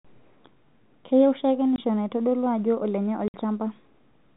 Keyieu shakenisho naitodolu ajo olenye olchamba